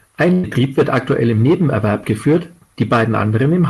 Ein Betrieb wird aktuell im Nebenerwerb geführt, die beiden anderen im